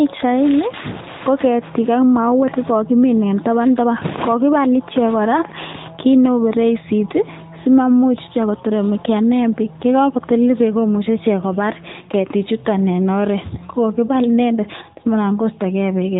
pichaini ko ketiik ak mauwek cheko kimin eng taban taban, kokibal ichek kora kiit neu feresit simaimuch ichek koteremukian beek, ye kakotil beek komuche ichek kobar ketik chuto eng oret. Kokibal inendet ndamana koistokee beek